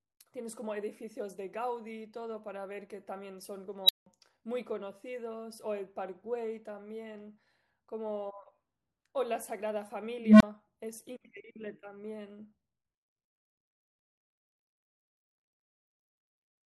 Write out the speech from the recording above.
tienes como edificios de Gaudí y todo para ver que también son como muy conocidos, o el Parkway también, como, o la Sagrada Familia, es increíble también.